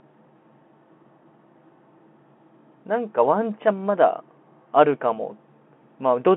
なんかワンチャンまだあるかもまあ、どっ